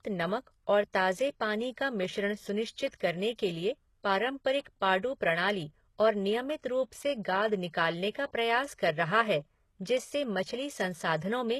नमक और ताज़े पानी का मिश्रण सुनिश्चित करने के लिए पारंपरिक पाडू प्रणाली और नियमित रूप से गाद निकालने का प्रयास कर रहा है, जिससे मछली संसाधनों में